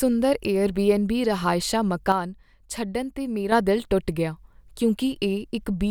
ਸੁੰਦਰ Airbnb ਰਹਾਇਸ਼ਾ ਮਕਾਨ ਛੱਡਣ 'ਤੇ ਮੇਰਾ ਦਿਲ ਟੁੱਟ ਗਿਆ ਕਿਉਂਕਿ ਇਹ ਇੱਕ